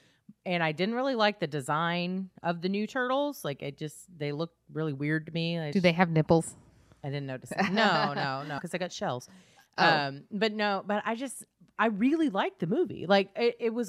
and I didn't really like the design of the new turtles. Like it just they looked really weird to me. I Do just, they have nipples? I didn't notice. That. No, no, no, because I got shells. Oh. Um, but no, but I just I really liked the movie. Like it, it was